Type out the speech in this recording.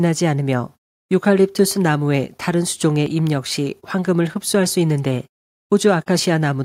지나지 않으며 유칼립투스 나무의 다른 수종의 잎 역시 황금을 흡수할 수 있는데 호주 아카시아 나무도